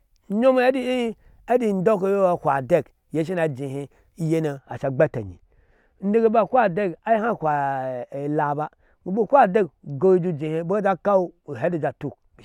unyom eti ii eti indoɨk eiyee ahwa adɛk iyee shina ajehe iyeno asha agbɛtɛyi uneke bik ahwa adɛk ai haa hwaa ela ba iŋo bik uhwa adɛk, ugoi. je ujehe bik ajee akaw whɛɛ ɛti ajee je atuk